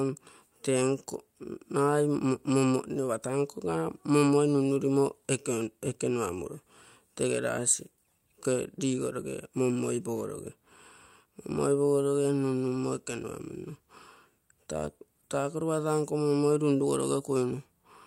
mm ropata nko nkomma mommoi nun-nurimo ekenuaauiro. Tege rasi rigoroge mommoi pogoroge. Mommoi pogoroge numnummo ekenua-muro. Taako repa taa nko mommoi run-rugoroge kuinu,